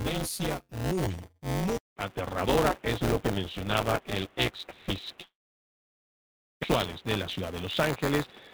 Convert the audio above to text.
tendencia muy, muy aterradora, es lo que mencionaba el ex fiscal sexuales de la ciudad de Los Ángeles, Samuel